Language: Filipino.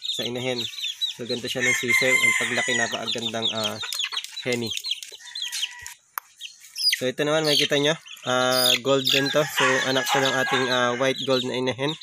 sa inahin. So ganto siya ng sisiw. Ang paglaki napakagandang uh, henny. So ito naman, makikita nyo uh, ah, golden to. So anak to ng ating uh, white gold na inahin.